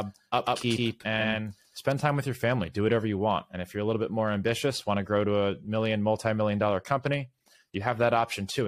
upkeep and spend time with your family do whatever you want and if you're a little bit more ambitious want to grow to a million multi-million dollar company you have that option too